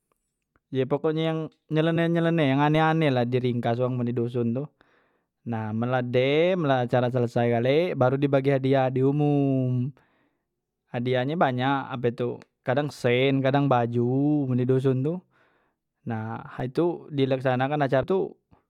ye pokoknye yang nyeleneh nyeleneh yang aneh aneh lah diringkas wong men di doson tu, nah men la dem la acara selesai gale baru dibagi hadiah diumum, hadiahnye banyak ape tu kadang sen kadang baju men di doson tu, nah ha itu dilaksanakan acara tu